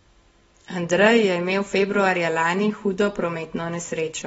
Andrej je imel februarja lani hudo prometno nesrečo.